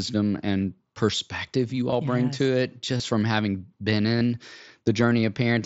wisdom and perspective you all bring yes. to it just from having been in the journey of parenting